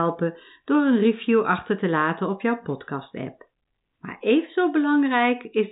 helpen door een review achter te laten op jouw podcast-app. Maar even zo belangrijk is